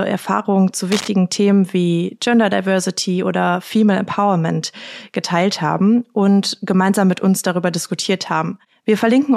Erfahrungen zu wichtigen Themen wie Gender Diversity oder Female Empowerment geteilt haben und gemeinsam mit uns darüber diskutiert haben. Wir verlinken